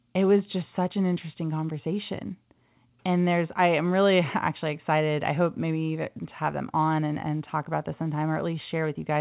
it was just such an interesting conversation and there's i am really actually excited i hope maybe even to have them on and, and talk about this sometime or at least share with you guys